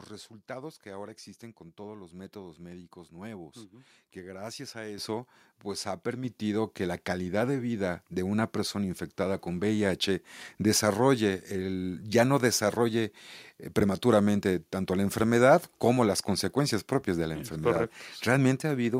resultados que ahora existen con todos los métodos médicos nuevos, que gracias a eso pues ha permitido que la calidad de vida de una persona infectada con VIH desarrolle, el, ya no desarrolle eh, prematuramente tanto la enfermedad como las consecuencias propias de la enfermedad. ¿Realmente ha habido